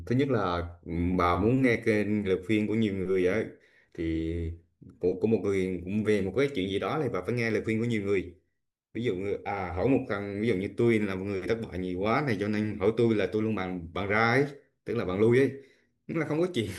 thứ nhất là bà muốn nghe kênh lời khuyên của nhiều người á thì của, của một người cũng về một cái chuyện gì đó thì bà phải nghe lời khuyên của nhiều người ví dụ như- à hỏi một thằng ví dụ như tôi là một người thất bại nhiều quá này cho nên hỏi tôi là tôi luôn bàn bàn ra ấy tức là bàn lui ấy Tức là không có chuyện